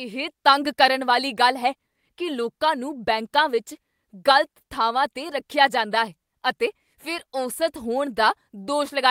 ਇਹ ਤੰਗ ਕਰਨ ਵਾਲੀ ਗੱਲ ਹੈ ਕੀ ਲੋਕਾਂ ਨੂੰ ਬੈਂਕਾਂ ਵਿੱਚ ਗ਼ਲਤ ਥਾਵਾਂ 'ਤੇ ਰੱਖਿਆ ਜਾਂਦਾ ਹੈ, ਅਤੇ ਫਿਰ ਔਸਤ ਹੋਣ ਦਾ ਦੋਸ਼ ਲਗਾਇਆ